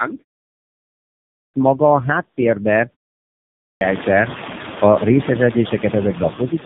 Wang, saját maga a háttérbe megemelte a részesedéseket ezekbe a pozíciókba,